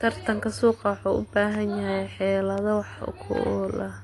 Tartanka suuqa waxa uu u baahan yahay xeelado wax ku ool ah.